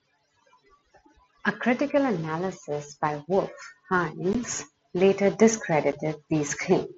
A critical analysis by Wulff Heintz later discredited these claims.